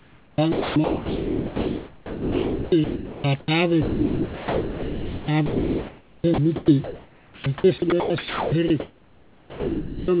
kanga pi vin ke long wanen lataven enama ike lataven emike so ike seme vasi ma herek moyo me